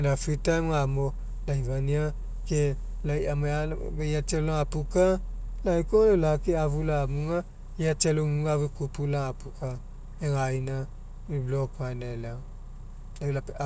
Ina free time gamo laifania ke lai amai alao emai iatsi alo lagapuka laikia aga lau lake afu lamuga iatsi alo uguga afu ekupu lagapuka egaina lau eu block gaina elao lai la